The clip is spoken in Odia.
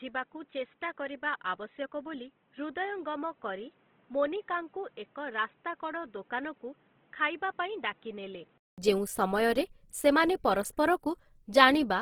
ବୁଝିବାକୁ ଚେଷ୍ଟା କରିବା ଆବଶ୍ୟକ ବୋଲି ହୃଦୟଙ୍ଗମ କରି, ମୋନିକାଙ୍କୁ ଏକ ରାସ୍ତାକଡ଼ ଦୋକାନକୁ ଖାଇବା ପାଇଁ ଡାକିନେଲେ, ଯେଉଁ ସମୟରେ ସେମାନେ ପରସ୍ପରକୁ ଜାଣିବା